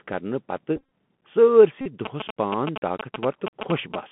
کرنہٕ پتہٕ سٲرۍسٕے دۄہس پان طاقت ور تہٕ خۄش باسان۔